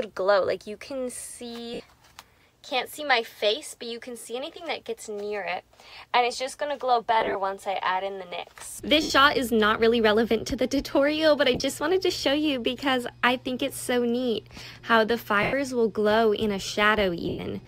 glow. Like you can see, can't see my face, but you can see anything that gets near it. And it's just gonna glow better once I add in the nicks. This shot is not really relevant to the tutorial, but I just wanted to show you because I think it's so neat how the fibers will glow in a shadow even,